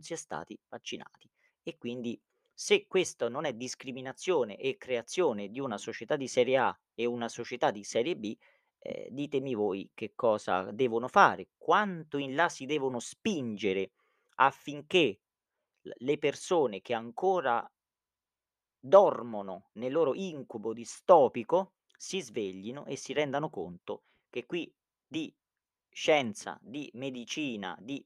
si è stati vaccinati. E quindi se questo non è discriminazione e creazione di una società di serie A e una società di serie B, eh, ditemi voi che cosa devono fare, quanto in là si devono spingere affinché le persone che ancora dormono nel loro incubo distopico si sveglino e si rendano conto che qui di scienza, di medicina, di